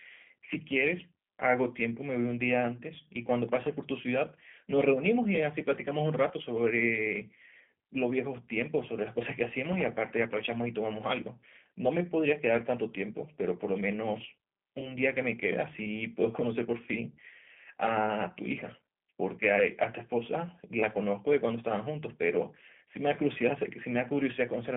Si quieres, hago tiempo, me voy un día antes y cuando pase por tu ciudad, nos reunimos y así platicamos un rato sobre los viejos tiempos, sobre las cosas que hacíamos y aparte aprovechamos y tomamos algo. No me podría quedar tanto tiempo, pero por lo menos día que me queda, así puedo conocer por fin a tu hija, porque a, a tu esposa la conozco de cuando estaban juntos, pero sí me da curiosidad, sí me da curiosidad conocer